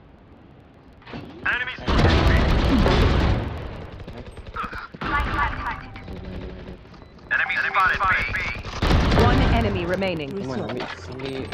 Enemies planted. Enemy spotted B. One enemy remaining. Come on, enemy,